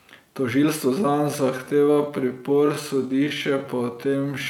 Tožilstvo zanj zahteva pripor, sodišče pa o tem